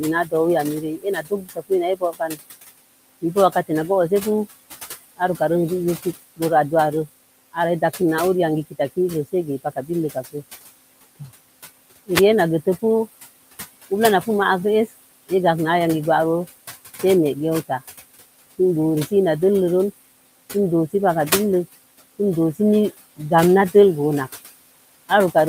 re na dowii ya mii ē yenana kin sa pu ina ā kinka nin. mi bo̱o̱ wakətə na busəpu bu are wuka rə in rerkə rowon aduwa rēē. A ra'a dakin wn wuri yakii sə a kiyen pa ka biikə. Rehi hula na pi maik rə ēsə agankə na yagingi go sə a me'ayanta sə i doresi ina dəllə rone sə i doosə pakə billək. Sə i ɗowusə na gamna dəllə na gowunan. awuruka